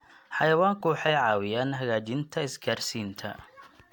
Xayawaanku waxay caawiyaan hagaajinta isgaadhsiinta.